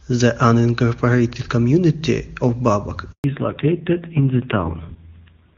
The uninicorporated community of Babcock is located in the town.